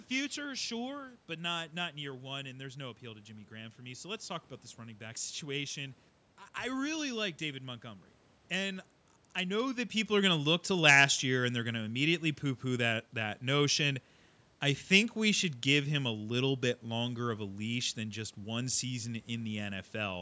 future, sure, but not not in year one. And there's no appeal to Jimmy Graham for me. So let's talk about this running back situation. I really like David Montgomery, and I know that people are going to look to last year and they're going to immediately poo poo that that notion. I think we should give him a little bit longer of a leash than just one season in the NFL.